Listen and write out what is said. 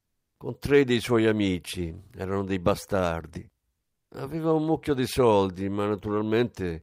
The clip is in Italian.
con tre dei suoi amici, erano dei bastardi. Aveva un mucchio di soldi, ma naturalmente